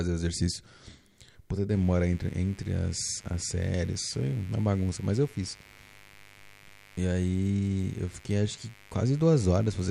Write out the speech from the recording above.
fazer o exercício. Puta demora entre, entre as, as séries. Foi uma bagunça, mas eu fiz. E aí eu fiquei acho que quase duas horas fazendo